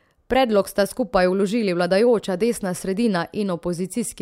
Predlog sta skupaj vložili vladajoča desna sredina in opozicijski